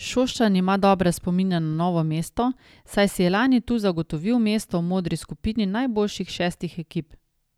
Šoštanj ima dobre spomine na Novo mesto, saj si je lani tu zagotovil mesto v modri skupini najboljših šestih ekip.